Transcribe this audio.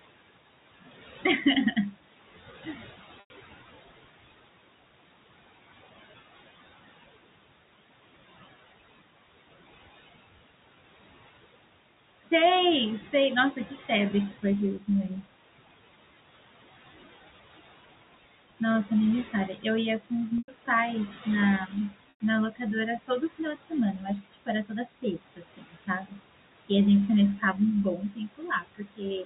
Sei, sei, nossa, que febre que foi aquilo também. Nossa, nem me falha. Eu ia com os meus pais na, na locadora todo final de semana. Eu acho que, tipo, era toda sexta, assim, sabe? E a gente também ficava um bom tempo lá, porque